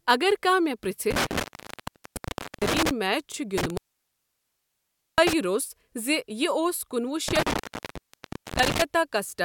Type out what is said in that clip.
اگر کانٛہہ مےٚ پرٛژھِ میچ چھ روٚس زِ یہ اوس کُنوُہ کلکتہ کسٹمز